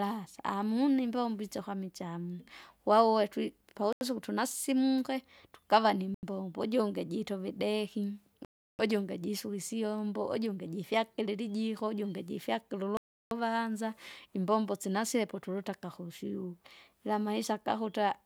mwidalasa amuni imbombo itsyo kimicha hamuna, wawe twi- pousiku tunasisimuke, tukava nimbombo ujungi jitove ideki, ujungi jisuva isyombo, ujungi jifyakilila ijiko, ujungi jifyakire uluvanza, imbombo sinasipo tulutaka kusyuke. Ila amaisa kahuta-